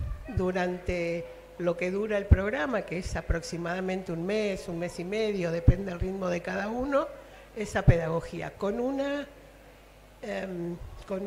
durante lo que dura el programa, que es aproximadamente un mes, un mes y medio, depende del ritmo de cada uno, esa pedagogía, con, una, em, con